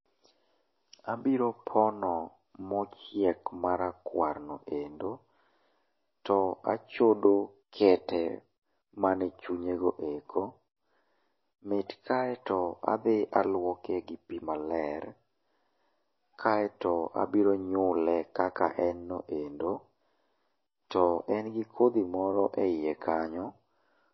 Abiro pono mochiek marakuar no kendo, to achodo kete mane e chunye go eko, mit kae to adhi aluoke gi pi maler, kae to abiro nyule kaka en no endo, to en gi kodhi moro e ie kanyo.